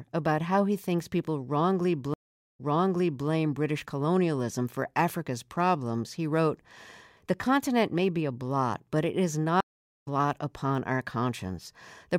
about how he thinks people wrongly blame British colonialism for Africa's problems, he wrote, the continent may be a blot, but it is not blot upon our conscience. The